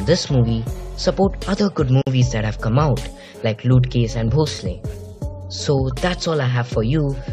this movie, support other good movies that have come out, like Lootcase and Bhosle. So that's all I have for you